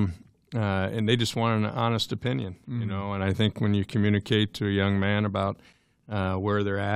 uh, and they just want an honest opinion, mm-hmm. you know. And I think when you communicate to a young man about uh, where they're at